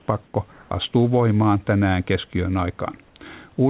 astuu voimaan tänään keskiön aikaan.